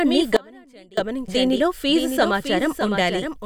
మీ ఫారాన్ని దీనిలో ఫీజు సమాచారం ఉండాలి.